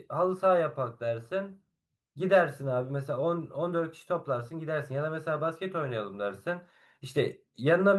halı saha yapak dersin. Gidersin abi mesela 10 14 kişi toplarsın gidersin ya da mesela basket oynayalım dersin. İşte yanına